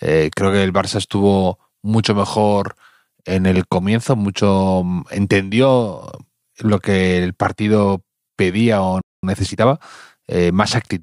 Eh, creo que el Barça estuvo mucho mejor en el comienzo, mucho entendió lo que el partido pedía o necesitaba. Eh, más actitud,